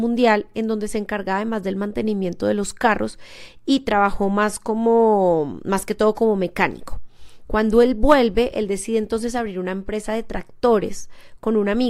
Mundial, en donde se encargaba además del mantenimiento de los carros y trabajó más como, más que todo como mecánico. Cuando él vuelve, él decide entonces abrir una empresa de tractores con un